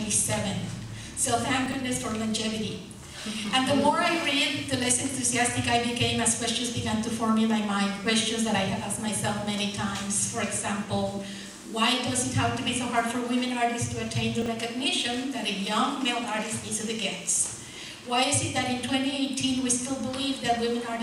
97. So thank goodness for longevity. And the more I read, the less enthusiastic I became as questions began to form in my mind, questions that I have asked myself many times. For example, why does it have to be so hard for women artists to attain the recognition that a young male artist easily gets? Why is it that in 2018 we still believe that women artists